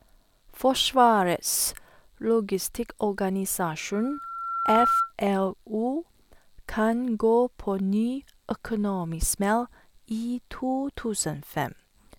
Forsvarets logistikkorganisasjon (FLO) kan gå på ny økonomismell i 2005,